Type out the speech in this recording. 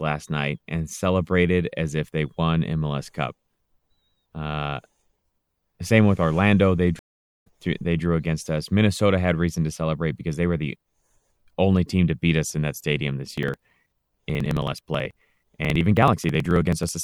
last night and celebrated as if they won MLS Cup. Uh, same with Orlando. They drew they drew against us. Minnesota had reason to celebrate because they were the only team to beat us in that stadium this year in MLS play and even Galaxy, they drew against us the